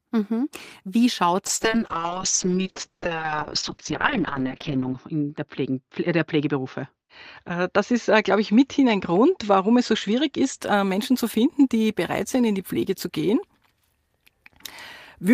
Mhm. Wie schaut es denn aus mit der sozialen Anerkennung in der, Pflege, der Pflegeberufe? Das ist, glaube ich, mithin ein Grund, warum es so schwierig ist, Menschen zu finden, die bereit sind, in die Pflege zu gehen. Würde